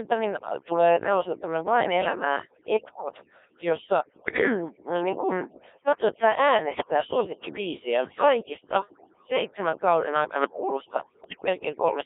niin tulee neloselta tämmöinen vain elämää etkot, jossa niin kun katsojat saa äänestää suosikkibiisien kaikista seitsemän kauden aikana kuulusta melkein 300